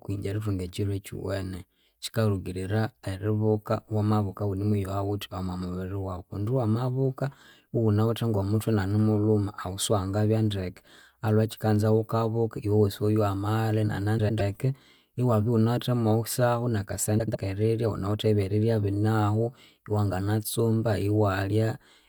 ngokwingye erithunga ekyiro ekyiwene kyikarugirira eribuka wamabuka iwunemuyowa wuthi omwamubiri wawu kundi wamabuka iwunawithe ngomuthwe inanemulhuma ahu siwangabya ndeke. Aliwe kyikanza wukabuka iwowosi iwayowa amaghalha nanendeke iwabya iwunawithe omwisahu akasente akerirya wunawithe ebyerirya binahu iwanginatsumba iwalya